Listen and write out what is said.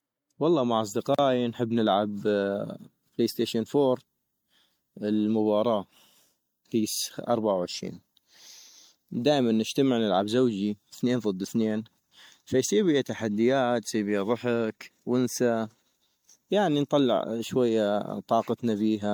والله مع اصدقائي - نحب نلعب بلي ستيشن فور ، الموباراه بيس اربعة وعشين - دائما نجتمع نلعب زوجي ، ثنين ضد ثنين -فيصيغ بيها تحديات، يصيغ بيها ضحك ، ونسة ، يعني شوية نطلع طاقتنا بيها